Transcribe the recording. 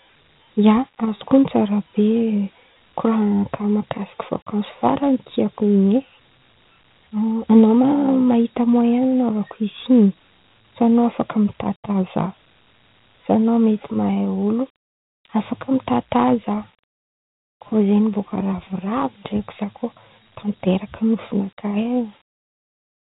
Ia, azoko on̈ono tsara be koran̈a makasika vakansy faran̈y tiako in̈y e, an̈ao ma mahita moaen anan̈aovako izy in̈y sa an̈ao afaka mitahataha zaho, sa an̈ao mety mahay olo afaka mitahataha zaho, koa zen̈y bôka ravoravo ndraiky zaho kô tanteraka nofin̈aka e.